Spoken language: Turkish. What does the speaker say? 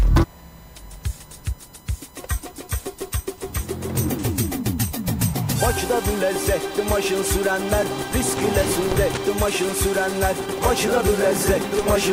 Başladı lezzetli maşın sürenler Risk ile suretli maşın sürenler Başladı lezzetli maşın